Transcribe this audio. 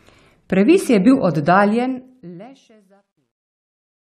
Previs je bil oddaljen le še za ped.